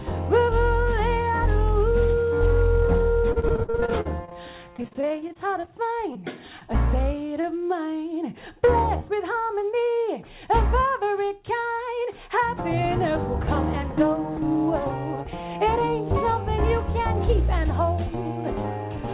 boo boo they They say it's hard to find a state of mind blessed with harmony of every kind. Happiness will come and go. It ain't something you can keep and hold.